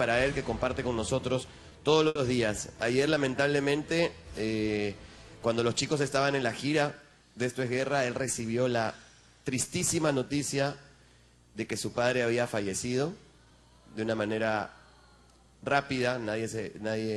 para él que comparte con nosotros todos los días. Ayer lamentablemente, eh, cuando los chicos estaban en la gira de Esto es Guerra, él recibió la tristísima noticia de que su padre había fallecido de una manera rápida, nadie se, nadie,